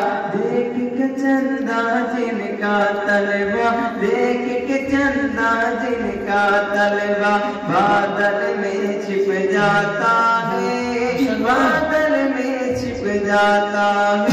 जिनका तलवा बादल में छिप जाता है बादल में छिप जाता